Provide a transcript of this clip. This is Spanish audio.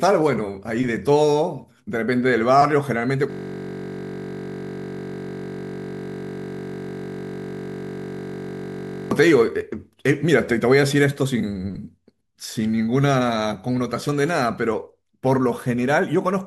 bueno, hay de todo, de repente del barrio, generalmente cuando te digo, eh, eh, mira, te, te voy a decir esto sin, sin ninguna connotación de nada, pero por lo general, yo